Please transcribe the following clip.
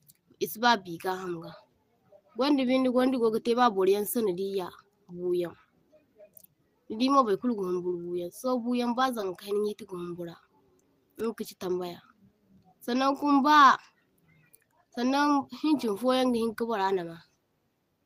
I’siba bee gahamra. Gwandi biŋde gwandi gogate ba buryan sanadiya buyaŋ nidimo baykulu gahumburu buyaŋ nidi ba zanka kaina nyiti gahumbura inga kachi tambaya. Sannaŋ kuma ba sannaŋ hinchin foyan gahinka burra nama